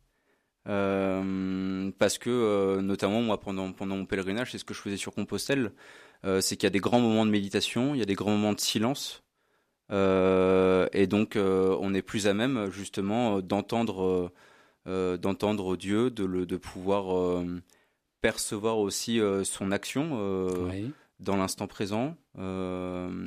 Euh, parce que euh, notamment moi pendant pendant mon pèlerinage, c'est ce que je faisais sur Compostelle, c'est qu'il y a des grands moments de méditation, il y a des grands moments de silence, et donc on est plus à même justement d'entendre d'entendre Dieu, de le de pouvoir percevoir aussi son action dans l'instant présent.